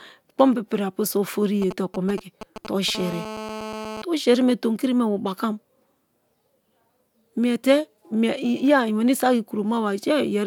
kponbi pri-apu so ofori ye te okomr ke toriserie toruseri me tomikiri nie bio ba kam miete ya i meni saki kromaba